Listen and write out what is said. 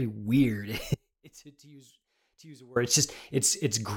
weird word it's just it's it's